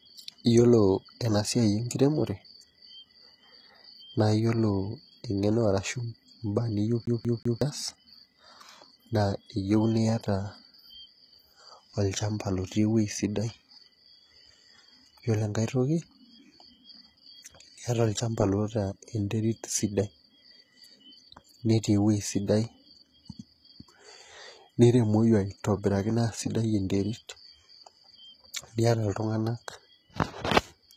Iyiolo ena siai enkiremore naa iyiolo engeno arashu imbaa nijo iyas. naa iyieu niyata olchampa otii ewueji sidai. iyiolo enkae toki iyatao olchampa oota enterit sidai. netii ewueji sidai, niremoki aitobiraki sidai enterit. nipik iltunganak